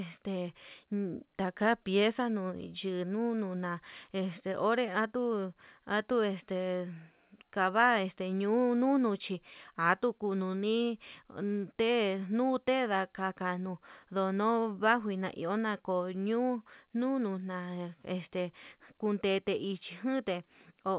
este taka pieza nuu yinu nuna este onre atuu, atuu este kava'a ñuu nunu chí atuu kununi onde nute ndakaka, nu ndono najiu ndakuna koñu nunu na'a este kundete ichi kunte ho